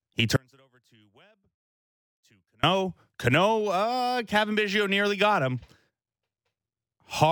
He turns Cano. Cano, uh, Cavan Biggio nearly got him.